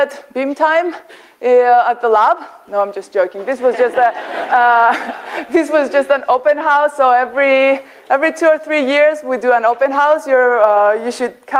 get beam time uh, at the lab. No, I'm just joking. This was just, a, uh, this was just an open house, so every, every two or three years we do an open house. You're, uh, you should